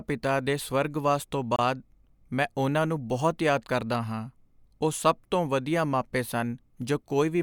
ਪਿਤਾ ਦੇ ਸਵਰਗਵਾਸ ਤੋਂ ਬਾਅਦ ਮੈਂ ਉਹਨਾਂ ਨੂੰ ਬਹੁਤ ਯਾਦ ਕਰਦਾ ਹਾਂ ਉਹ ਸਭ ਤੋਂ ਵਧੀਆ ਮਾਪੇ ਸਨ ਜੋ ਕੋਈ ਵੀ